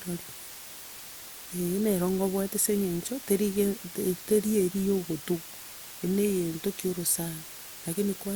nanyerorire, eh, nere ng'oboete ase eng'encho, terige- te- teri eria ya ogotugwa. Eria na egento kia orosana, lakini